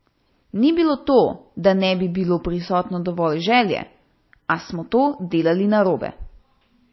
Ni bilo to, da ne bi bilo prisotno dovolj želje, a smo to delali narobe.